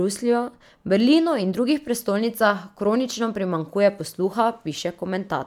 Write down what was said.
Bruslju, Berlinu in drugih prestolnicah kronično primanjkuje posluha, piše komentator.